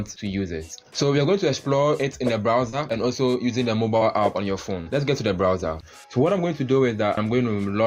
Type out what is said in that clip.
to use it. So we are going to explore it in the browser and also using the mobile app on your phone. Let's get to the browser. So what I'm going to do is that I'm going to